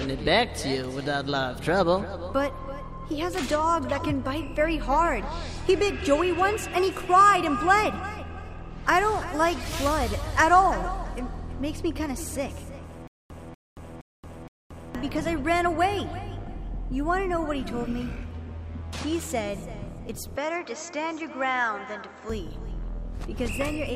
it back to you without a lot of trouble. But he has a dog that can bite very hard. He bit Joey once and he cried and bled. I don't like blood at all. It makes me kind of sick. because I ran away. You want to know what he told me? He said, it's better to stand your ground than to flee, because then you're